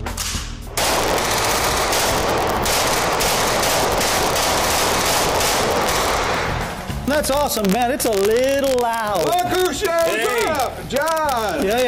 That's awesome, man. It's a little loud. Look who shows hey. up, John. Yeah, yeah,